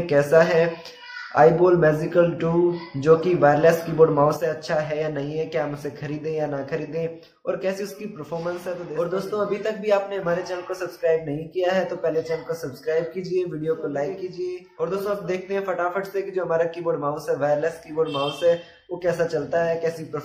कैसा है बोल मैजिकल टू जो कि वायरलेस कीबोर्ड माउस है अच्छा है या नहीं है क्या हम उसे खरीदें या ना खरीदें और कैसी उसकी परफॉर्मेंस है तो और दोस्तों अभी तक भी आपने हमारे चैनल को सब्सक्राइब नहीं किया है तो पहले चैनल को सब्सक्राइब कीजिए वीडियो को लाइक कीजिए और दोस्तों आप देखते हैं फटाफट से कि जो हमारा कीबोर्ड माउस है वायरलेस कीबोर्ड माउस है वो कैसा चलता है कैसी